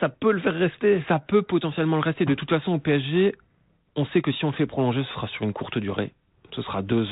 ça peut le faire rester Ça peut potentiellement le rester. De toute façon, au PSG, on sait que si on le fait prolonger, ce sera sur une courte durée. Ce sera deux